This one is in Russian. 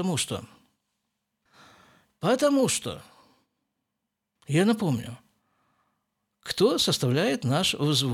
что, потому что, я напомню, кто составляет наш взвод?